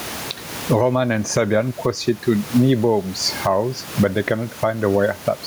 Roman and Sabian proceed to Niebaum's house, but they cannot find the wiretaps.